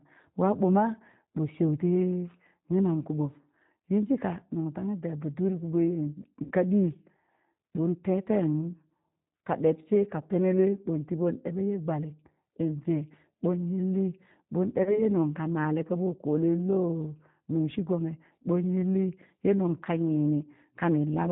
wa ɓoma ɓo sheu tiye yimang kuɓo yinshika nung tanghe da baduri kiɓo kaɗi ɓon tee tan ka ɗeb she ka pene lue ɓon tiɓon ɗeɓe ye gbalit in vee ɓon yilli ɓon ɗeɓe ye nung ka male kaɓo kole loo nungshi gonghi ɓon yilli ye nunka yini kani